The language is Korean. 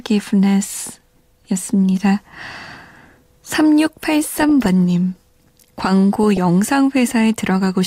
Forgiveness 였습니다. 3683번님, 광고 영상 회사에 들어가고